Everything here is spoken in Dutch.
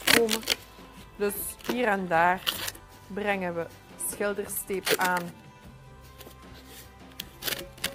loskomen. Dus hier en daar brengen we schildersteep aan.